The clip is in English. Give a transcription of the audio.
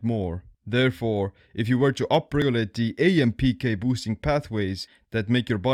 more. Therefore, if you were to upregulate the AMPK boosting pathways that make your body